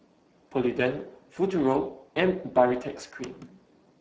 Polident Futuro and Baritex Cream